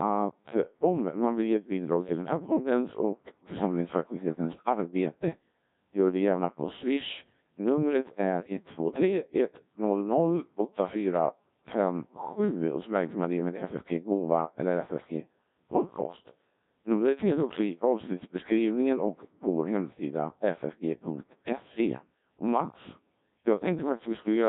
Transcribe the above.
att om man vill ge ett bidrag till den här poddens och församlingsfakultetens arbete, gör det gärna på Swish. Numret är 123 100 8457 och så märker man det med FFG Gåva eller FFG Podcast. Numret finns också i avsnittsbeskrivningen och på vår hemsida ffg.se. Och Mats, jag tänkte faktiskt vi skulle göra